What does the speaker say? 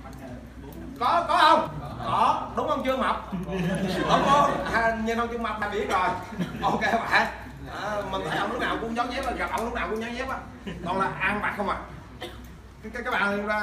có có không có đúng không chưa mập đúng không có à, nhìn ông chưa mập là biết rồi ok bạn à, mình thấy ông lúc nào cũng nhón dép là gặp ông lúc nào cũng nhón dép á còn là ăn mặc không à các các bạn